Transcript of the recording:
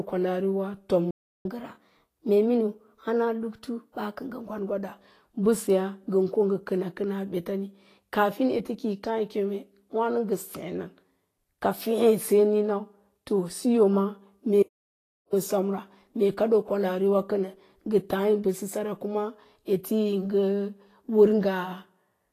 kwalaariwa tom ngəra, mee miniu lana luktu ɓaa kə ngə gwad-gwak mbəseyaa ngən ko ngə kanakəna aɓetani, kaafin ete ki yi kaa yi keme wáno ngə séé nən ka féé sai niinau, to siyo ma mee semra, meh kaɗo kwalaariwa kəna ngə tááyi mbəsəsəra ete yi ngə wər ngaa